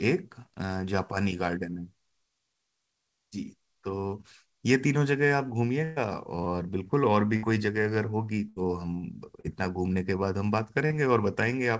एक अ, जापानी गार्डन है जी तो ये तीनों जगह आप घूमिएगा और बिल्कुल और भी कोई जगह अगर होगी तो हम इतना घूमने के बाद हम बात करेंगे और बताएंगे